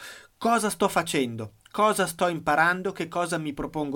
Cosa sto facendo? Cosa sto imparando? Che cosa mi propongo